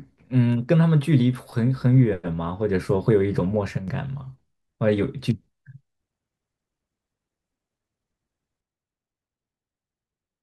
嗯，跟他们距离很很远吗？或者说会有一种陌生感吗？或者有就